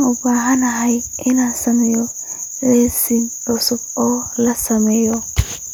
u baahanahay inaan sameeyo liis cusub oo la sameeyo